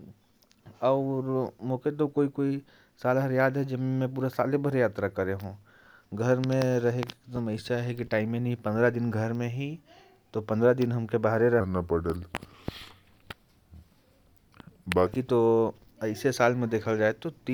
कि महीना के पंद्रह दिन घर से बाहर रहना